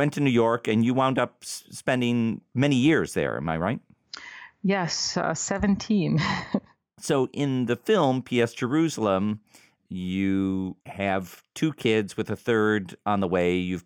went to New York and you wound up spending many years there, am I right? Yes, uh, 17. so in the film, P.S. Jerusalem, you have two kids with a third on the way. You've